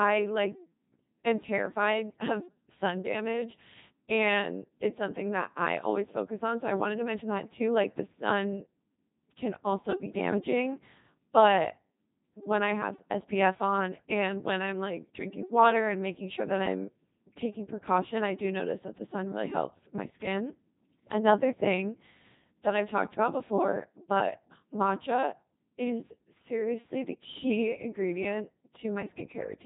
I like am terrified of sun damage and it's something that I always focus on. So I wanted to mention that too. Like the sun can also be damaging, but when I have SPF on and when I'm like drinking water and making sure that I'm taking precaution, I do notice that the sun really helps my skin. Another thing that I've talked about before, but matcha is seriously the key ingredient to my skincare